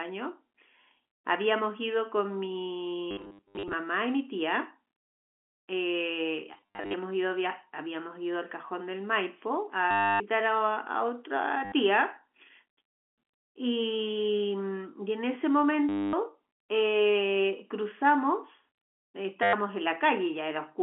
años, habíamos ido con mi, mi mamá y mi tía. eh, habíamos ido, via- habíamos ido al Cajón del Maipo a visitar a, a otra tía y, mm, y en ese momento eh, cruzamos, eh, estábamos en la calle, ya era